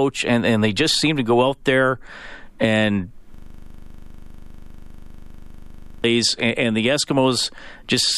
coach, and, and they just seem to go out there and plays. And, and, the Eskimos just